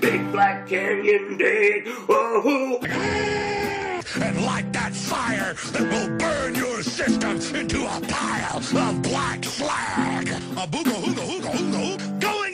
big black Kenyan dick. Oh, and light that fire that will burn your system into a pile of black slag. A booga hooga hooga hooga Going